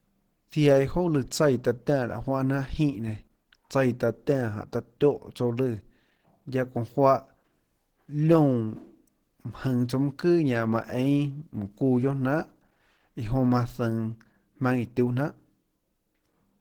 Tsaíã taã tiánã juáhã jnanà jínhã nenã tsaíã taã tiánã jáhå taã tióhå tsouã lùã guiaâ çounã juáhã liónã jønå tsouã mønâ çøà ñanã manã eínâ mùhå çuuã guionâ jnanhà iã jonã manã zønå jmaønâ iã tiuhå jnanhà.